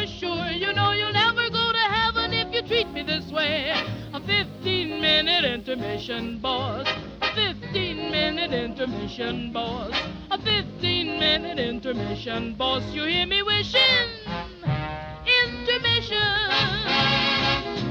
15 minute intermission, boss. 15 minute intermission, boss. A 15 minute intermission, boss. You hear me wishing? Intermission.